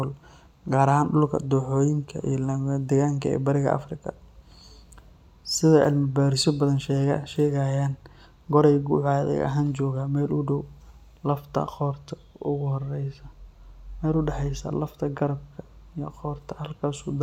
gaar ahaan dhulka dooxooyinka iyo lamadegaanka ah ee bariga Afrika. Sida cilmibaarisyo badan sheegayaan, goraygu wuxuu cadhiga ahaan joogaa meel u dhow lafta qoorta ugu hooseysa, meel u dhaxaysa lafta garabka iyo qoorta, halkaas oo